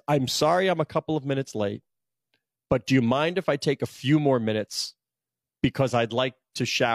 I'm sorry I'm a couple of minutes late, but do you mind if I take a few more minutes? Because I'd like to shower